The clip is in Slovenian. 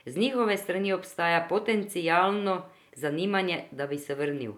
Z njihove strani obstaja potencialno zanimanje, da bi se vrnil.